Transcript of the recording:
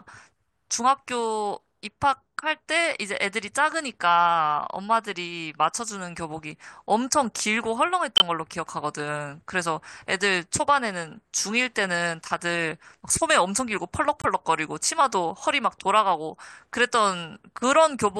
중학교 입학할 때 이제 애들이 작으니까 엄마들이 맞춰주는 교복이 엄청 길고 헐렁했던 걸로 기억하거든. 그래서 애들 초반에는 중일 때는 다들 막 소매 엄청 길고 펄럭펄럭거리고 치마도 허리 막 돌아가고 그랬던 그런 교복을